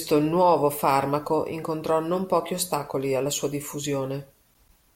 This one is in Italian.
"nuovo" farmaco incontrò non pochi ostacoli alla sua diffusione.